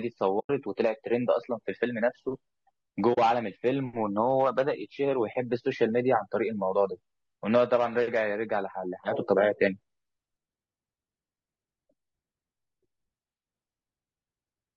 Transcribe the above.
دي اتصورت وطلعت ترند اصلا في الفيلم نفسه جوه عالم الفيلم وان هو بدا يتشهر ويحب السوشيال ميديا عن طريق الموضوع ده وان هو طبعا رجع يرجع لح- لحياته الطبيعيه تاني